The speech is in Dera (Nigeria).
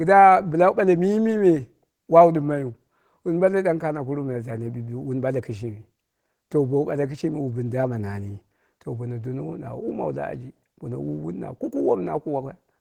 kɨdda bɨla wu ɓale myimime wawu ɗimmaiyu wun ɓale dan kanakuru mai zane bibiyu wun nanu kishimi to bowu ɓale kɨshimi wu ɓɨn daman nani to bono donno wun au womawu la ali, dai wom na kukuwa